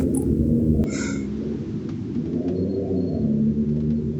kakwa irbulabol o dalili e Costello syndrome?